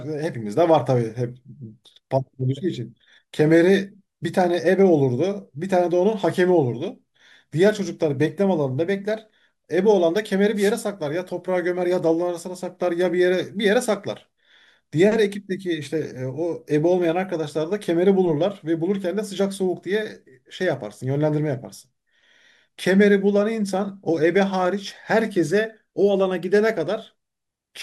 hepimizde var tabii hep patron olduğu için. Kemeri bir tane ebe olurdu. Bir tane de onun hakemi olurdu. Diğer çocuklar bekleme alanında bekler. Ebe olan da kemeri bir yere saklar. Ya toprağa gömer ya dalın arasına saklar ya bir yere bir yere saklar. Diğer ekipteki işte e, o ebe olmayan arkadaşlar da kemeri bulurlar ve bulurken de sıcak soğuk diye şey yaparsın, yönlendirme yaparsın. Kemeri bulan insan o ebe hariç herkese o alana gidene kadar